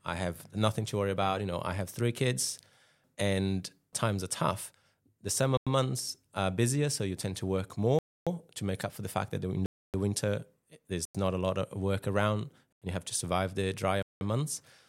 I have nothing to worry about. You know, I have three kids, and times are tough. The summer months are busier, so you tend to work more to make up for the fact that in the winter there's not a lot of work around, and you have to survive the drier months.